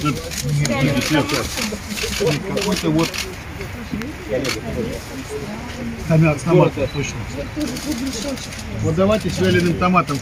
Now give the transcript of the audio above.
сыр. Какой-то вот... Томят, томат, точно. Вот давайте с вяленым томатом